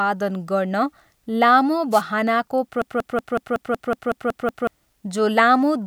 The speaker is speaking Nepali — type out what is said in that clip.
उत्पादन गर्न लामो बहनाको जो लामो